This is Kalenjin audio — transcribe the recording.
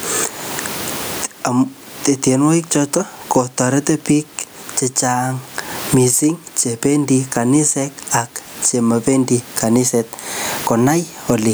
amu tienwogik chotok kotoreti biik chechang missing chebendi kaniset ak chemabendi kaniset konai ole